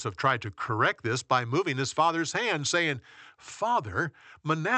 tried to correct this by moving his father's hand, saying, Father, Manasseh